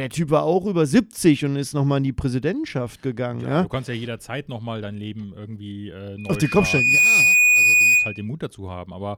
der Typ war auch über 70 und ist nochmal in die Präsidentschaft gegangen. Ja, ja? Du kannst ja jederzeit nochmal dein Leben irgendwie äh, neu Auf den Kopf stellen, ja. ja. Ne? Also du musst halt den Mut dazu haben. Aber